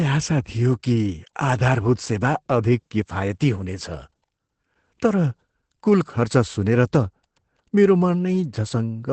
आशा थियो कि आधारभूत सेवा अधिक किफायती हुनेछ, तर कुल खर्च सुनेर त मेरो मनै झसङ्ग